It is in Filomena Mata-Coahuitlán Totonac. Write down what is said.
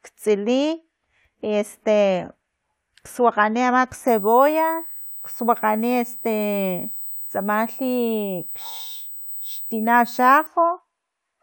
tsili i "este" suakgani amak cebolla, suakgani "este" tsamalhi i x- xtina xajo